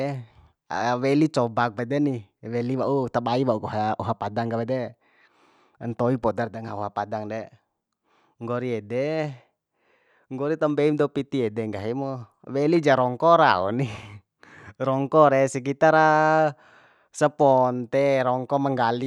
weli cobak pede ni weli wau tabai wau oha oha padang ka pede ntoi podar da ngaha oha padang re nggori ede nggori tao mbeim dou piti ede nggahi mu weli ja rongko rau ni rongko re sekitara saponte rongko ma nggalie